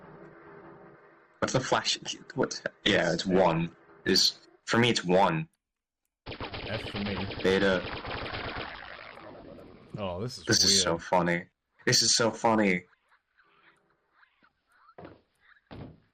What's the flash? What? Yeah, it's one. Is for me, it's one. F for me. Beta. Oh, this is. This weird. is so funny. This is so funny.